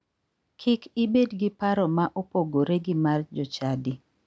Kik ibed gi paro ma opogore gi mar jochadi.